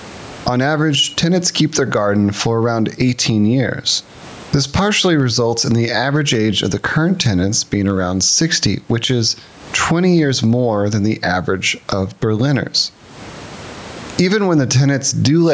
On average, tenants keep their garden for around 18 years. This partially results in the average age of the current tenants being around 60, which is 20 years more than the average of Berliners. Even when the tenants do